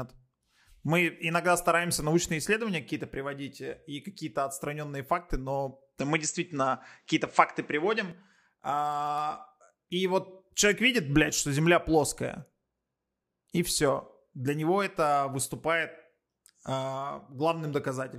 Мы иногда стараемся научные исследования какие-то приводить э, и какие-то отстраненные факты, но мы действительно какие-то факты приводим. А, и вот человек видит, блядь, что Земля плоская. И все. Для него это выступает а, главным доказательством.